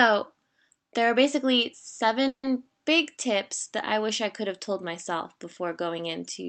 So there are basically seven big tips that I wish I could have told myself before going into